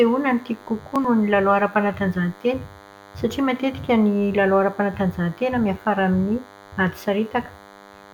no tiako kokoa noho ny lalao ara-panatanjahantena. Satria matetika ny lala ara-panatanjahantena miafara amin'ny ady saritaka.